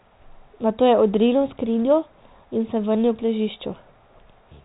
Nato je odrinil skrinjo in se vrnil k ležišču.